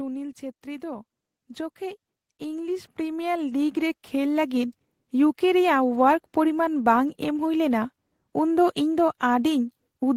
ᱥᱩᱱᱤᱞ ᱪᱮᱛᱨᱤ ᱫᱚ ᱡᱚᱠᱷᱮᱡ English Premier League ᱨᱮ ᱠᱷᱮᱞ ᱞᱟᱹᱜᱤᱫ ᱤᱭᱩᱠᱮᱹ ᱨᱮᱭᱟᱜ ᱳᱣᱟᱨᱠ ᱯᱚᱨᱤᱢᱟᱱ ᱵᱟᱝ ᱮᱢ ᱦᱩᱭᱞᱮᱱᱟ ᱩᱱᱫᱚ ᱤᱧ ᱫᱚ ᱟᱹᱰᱤᱧ